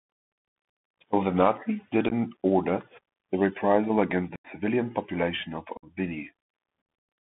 So the nazi didn't order the reprisal against the civilian popolutation of Albinea.